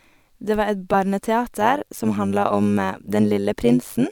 Det var et barneteater som handla om den lille prinsen.